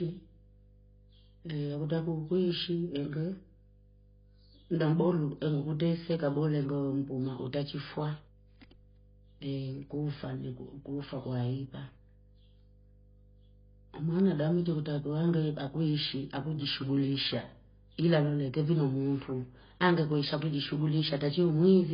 Ya kutake ukuishi nge. Ndambolu ngu kutese kagole nge umpuma utachifua. Kufa ndi kufa kwa hipa. Amana dame nje kutake wange kukuishi, aku jishugulisha. Hila lule kevino ngumpu. Ange kukuishi aku jishugulisha. Tachi umuivi,